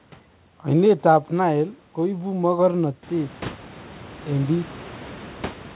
Oinee ab Nile ko ibu mokornotee eng biiik